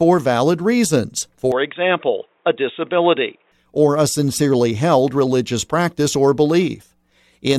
for valid reasons, for example, a disability or a sincerely held religious practice or belief. In